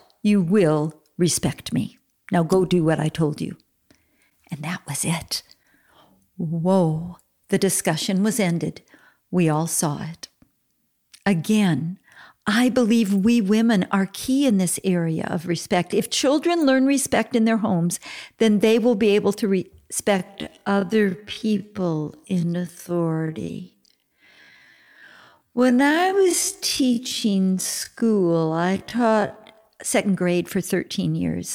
you will respect me. Now go do what I told you. And that was it. Whoa, the discussion was ended. We all saw it. Again, I believe we women are key in this area of respect. If children learn respect in their homes, then they will be able to re- respect other people in authority. When I was teaching school, I taught second grade for 13 years.